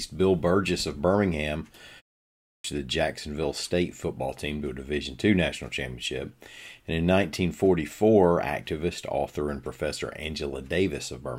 Bill Burgess of Birmingham, the Jacksonville State football team to a Division II national championship. And in 1944, activist, author, and professor Angela Davis of